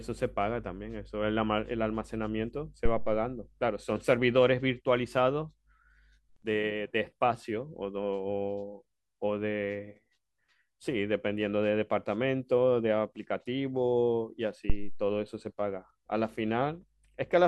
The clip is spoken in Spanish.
eso se paga también. Eso el, ama- el almacenamiento se va pagando. Claro, son servidores virtualizados de, de espacio o, do- o de... Sí, dependiendo de departamento, de aplicativo y así, todo eso se paga. A la final, es que a la